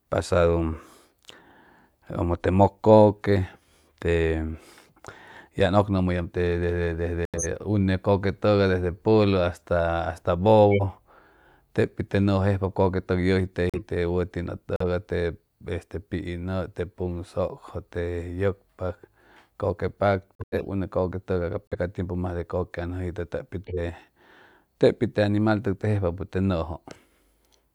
pasadu como te moc coque le ya enjymuduyama yete desde une coque togay desde polo asta bobo te pi' te yoo jejpapo coque yoji teji te wuti yo togay te este pi' yo pon syo te yopaca coque pac une coque ca peca tiempo mas de coque angojo y tep te pi' te pi' te anima te jejpapo te yojo.